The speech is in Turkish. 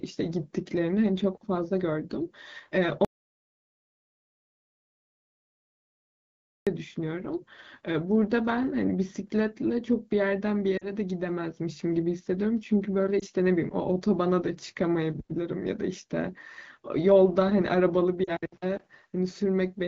işte gittiklerini hani çok fazla gördüm. Ee, onun de düşünüyorum. Ee, burada ben hani bisikletle çok bir yerden bir yere de gidemezmişim gibi hissediyorum. Çünkü böyle işte ne bileyim o otobana da çıkamayabilirim ya da işte yolda hani arabalı bir Hani sürmek